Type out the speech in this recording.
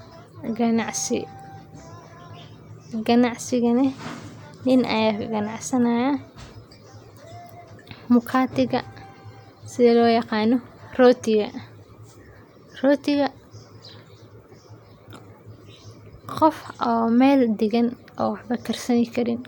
ganacsi, ganacsinaga neh nin ayaa kaganacsanayaa mkatiga sidha loyaqano rotiga, rotiga qof oo mel dagan oo waxba karsani karin